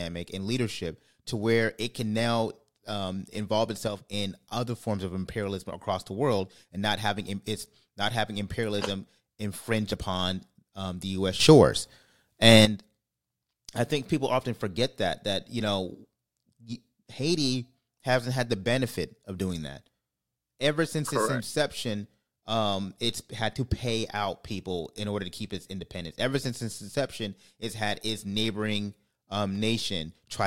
dynamic and leadership to where it can now um, involve itself in other forms of imperialism across the world and not having it's not having imperialism infringe upon um, the U.S. shores. And I think people often forget that that you know Haiti hasn't had the benefit of doing that ever since Correct. its inception um, it's had to pay out people in order to keep its independence. Ever since its inception, it's had its neighboring um, nation try